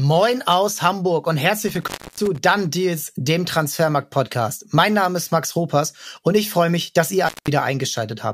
Moin aus Hamburg und herzlich Dann Deals, dem Transfermarkt-Podcast. Mein Name ist Max Ropers und ich freue mich, dass ihr wieder eingeschaltet